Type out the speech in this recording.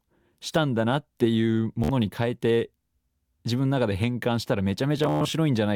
したんだなっていうものに変えて自分の中で変換したらめちゃめちゃ面白いんじゃな